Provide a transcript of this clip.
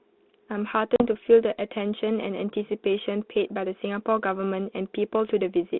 I'm heartened to feel the attention and anticipation paid by the Singapore Government and people to the visit